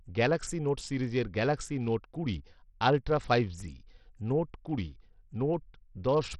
Galaxy note সিরিজের Galaxy note কুড়ি ultra five G, note কুড়ি, নোট দশ